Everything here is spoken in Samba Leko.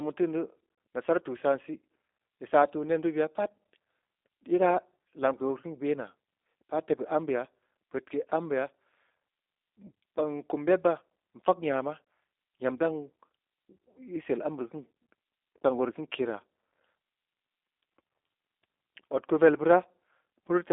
beun teu nassara tuu saan seu, ii saa tuu nen beu beya pat, ii da lamke oo rii keun be naa, npa tebue amabye, peudke ambeya, kapng nkum yebba, nfak nyama, nyam dan issel amabe reu kpank oo da keun kera, odkuvel beuraa, beuri